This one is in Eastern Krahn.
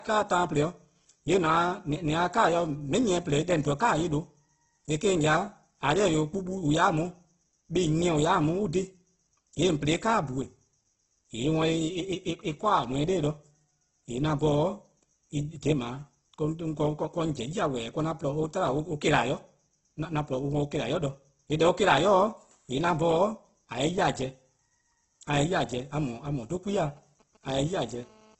taan :plo-dih', :yee' :on se-eh 'kaba-yor :meheh' nyieh :plo-dih' deh :on dhen-a 'kaba-yor-eh :due'. :yee' eh-: :korn dhih-eh 'wee' kpukpu :on :yaa 'de on, buh+ nyieh :or :yaa 'de on eh-' dhih :yee' :on :plo-dih-eh 'kaba :bhue', :yee' eh 'worn eh 'kor-dih 'weh 'nor de. :yee' dha :dah :daa 'de on pobo: ya :wehbeh: 'de 'an :porluh try or 'kelai', 'an :poruh on 'worn on 'kelai :neheh', :yee' deh on 'kelai' :yee' 'an 'bhorn :a 'ye 'ye-eh ya pobo: a 'ye-eh ya pobo: a :mor :or 'dhu-a 'kwi-a, ;eh :korn dhih-eh 'wee',